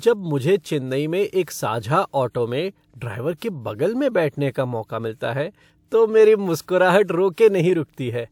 जब मुझे चेन्नई में एक साझा ऑटो में ड्राइवर के बगल में बैठने का मौका मिलता है तो मेरी मुस्कुराहट रोके नहीं रुकती है।